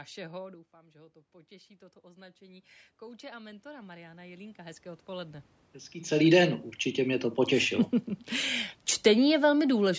našeho, doufám, že ho to potěší, toto označení, kouče a mentora Mariana Jelínka. Hezké odpoledne. Hezký celý den, určitě mě to potěšilo. Čtení je velmi důležité.